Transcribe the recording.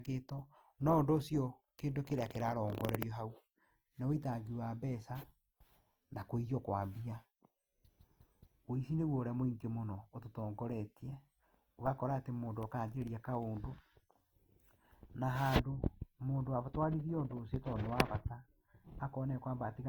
ũbangĩtwo, no ũndũ ũcio kĩndũ kĩrĩa kĩrarongorerio hau nĩ wĩitangi wa mbeca na kũiywo kwa mbia. Ũici nĩguo ũrĩa mũingĩ mũno ũtũtongoretie. Ũgakora atĩ mũndũ oka anjĩrĩria kaũndũ, na handũ mũndũ atwarithie ũndũ ũcio tondũ nĩwabata, akona ekwamba